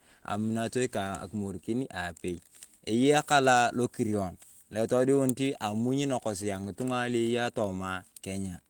aminatoi kaa akimorikini apei eyei elaa lo itoduniti amuny nakosi ang’itung’a eyaa tomaa kenya.